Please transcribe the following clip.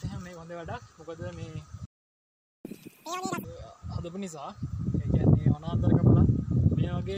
එහෙනම් මේ හොඳ වැඩක්. මොකද මේ තේ වගේ ගස් හදපු නිසා ඒන්නේ අනාන්තර කපලා මේ වගේ